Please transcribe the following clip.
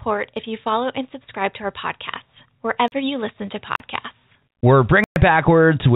support if you follow and subscribe to our podcast wherever you listen to podcasts. We're bringing it backwards